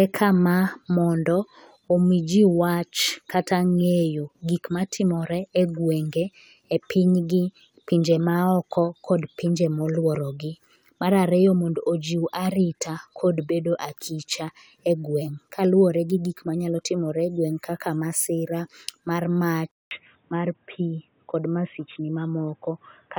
kama mondo omi ji wach kata ng'eyo gik matimore e gwenge, epiny gi kata pinje maoko kata pinje moluoro gi ,mar ariyo mondo ojiw arita kod bedo akicha e gweng' kaluwore gi gik manyalo timore e gweng kaka masira mar mach mar pi kod masichni mamoko